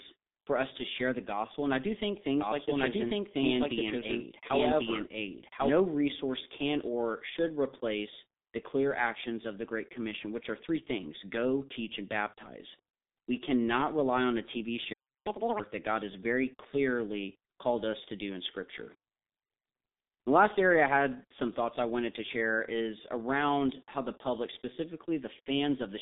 for us to share the gospel. And I do think things like The Chosen can be an aid. However, no resource can or should replace the clear actions of the Great Commission, which are three things go, teach, and baptize. We cannot rely on a TV show to do the work that God has very clearly called us to do in Scripture. The last area I had some thoughts I wanted to share is around how the public, specifically the fans of the